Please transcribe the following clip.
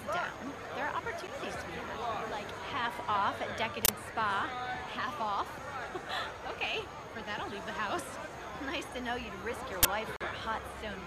down. There are opportunities to be had, like half off at Decadent Spa, half off. okay, for that I'll leave the house. Nice to know you'd risk your life for a hot stone